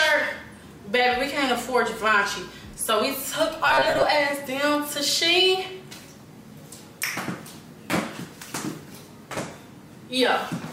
skirt. Baby, we can't afford Givenchy. So we took our little ass down to Shein. Yeah.